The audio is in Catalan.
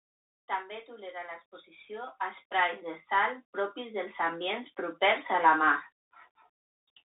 També tolera l'exposició a esprais de sal propis dels ambients propers a la mar.